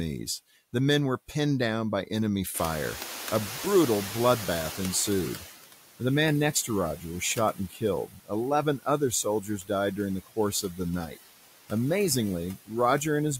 Vietnamese. The men were pinned down by enemy fire. A brutal bloodbath ensued. The man next to Roger was shot and killed. Eleven other soldiers died during the course of the night. Amazingly, Roger and his